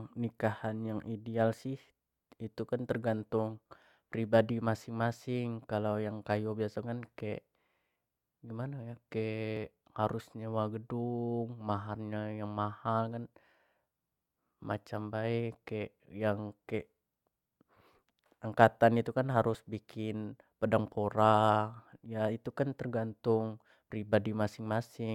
nikahan yang ideal sih itu kan tergantung pribadi masing-masing kalau yang kayo biaso kan kek gimano yo kek harus nyewa gedung, mahar nyo yang mahal kan macam bae kek yang kek angkatan nyo tu kan harus bikin pedang pora, iya itu kan tergantung pribadi masing-masing